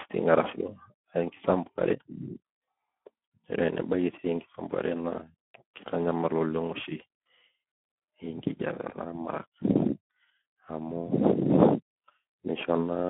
wasting ashua enkisambuare nibaki sii enkisambuare naa keitanyamal oleng esiai oolaramatak amueisho